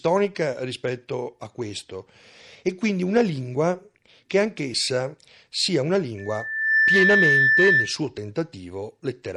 distonica rispetto a questo e quindi una lingua che anch'essa sia una lingua pienamente nel suo tentativo